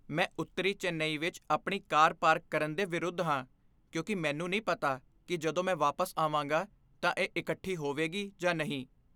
ਮੈਂ ਉੱਤਰੀ ਚੇਨਈ ਵਿੱਚ ਆਪਣੀ ਕਾਰ ਪਾਰਕ ਕਰਨ ਦੇ ਵਿਰੁੱਧ ਹਾਂ ਕਿਉਂਕਿ ਮੈਨੂੰ ਨਹੀਂ ਪਤਾ ਕਿ ਜਦੋਂ ਮੈਂ ਵਾਪਸ ਆਵਾਂਗਾ ਤਾਂ ਇਹ ਇਕੱਠੀ ਹੋਵੇਗੀ ਜਾਂ ਨਹੀਂ।